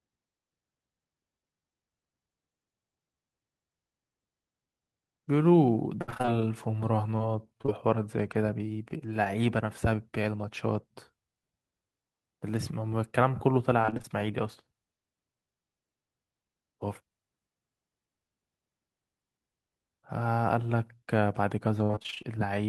بيقولوا دخل في مراهنات وحوارات زي كده بي... بي- اللعيبة نفسها بتبيع الماتشات الاسم... الكلام كله طلع على الإسماعيلي أصلا هو ف- آه قال لك بعد كذا ماتش اللعيبة